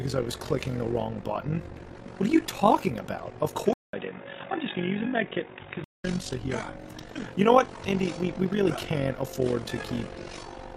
because I was clicking the wrong button. What are you talking about? Of course I didn't. I'm just going to use a medkit, because they're in here. You know what, Indy? We, we really can't afford to keep...